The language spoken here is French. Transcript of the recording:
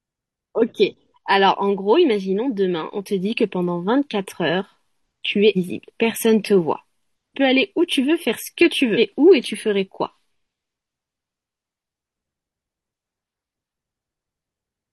Ok. Alors, en gros, imaginons demain, on te dit que pendant 24 heures, tu es invisible, personne te voit. peux aller où tu veux, faire ce que tu veux. irais où et tu ferais quoi?